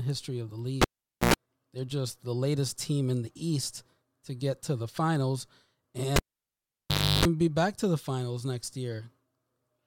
history of the league. They're just the latest team in the East to get to the finals, and even be back to the finals next year.